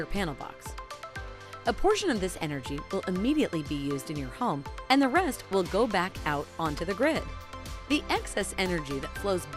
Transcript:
your panel box. A portion of this energy will immediately be used in your home, and the rest will go back out onto the grid. The excess energy that flows